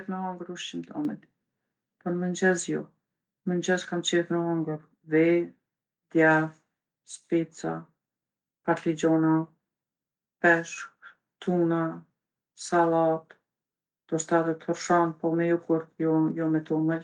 me hongër ushqim t'omël. Për mengjez jo. Mengjez kom qef me hongër ve, djath, speca, patligjona, peshk, tuna, sallatë, ndoshta edhe tërshanë po me jogurt, jo me tomël.